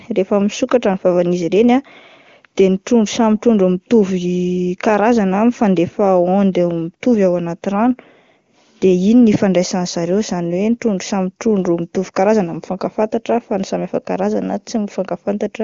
rehefa misokatra ny vavan'izy ireny ah de ny trondro samy trondro mitovy karazana ah mifandefa ôndy mitovy ao anaty rano de iny no ifandraisany zareo, izany hoe ny trondro samy trondro mitovy karazana mifankafantatra fa ny samy hafa karazana tsy mifankafantatra